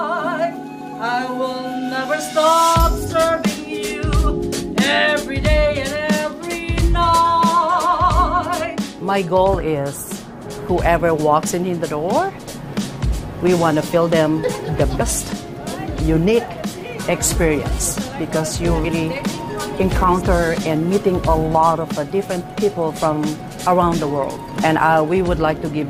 my goal is whoever walks in the door, we want to fill them the best, unique experience because you really encounter and meeting a lot of uh, different people from around the world. And uh, we would like to give